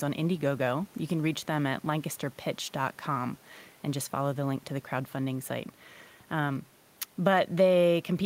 on Indiegogo. You can reach them at lancasterpitch.com and just follow the link to the crowdfunding site. Um, but they compete